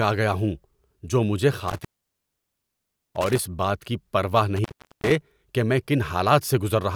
آ گیا ہوں جو مجھے اس بات کی پرواہ نہیں کہ میں کن حالات سے گزر رہا